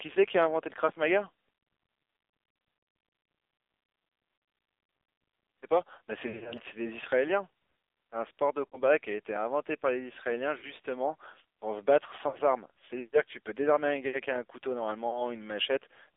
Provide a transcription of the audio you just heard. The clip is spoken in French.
qui c'est qui a inventé le Krav Maga? C'est pas? Bah, c'est les, c'est les Israéliens. C'est un sport de combat qui a été inventé par les Israéliens justement pour se battre sans armes. C'est-à-dire que tu peux désarmer un gars qui a un couteau normalement, une machette,